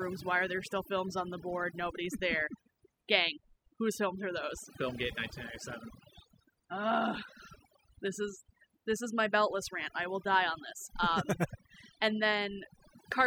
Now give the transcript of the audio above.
rooms. Why are there still films on the board? Nobody's there. Gang, whose films are those? Filmgate 1997. Ugh. This is this is my beltless rant. I will die on this. Um, and then Carter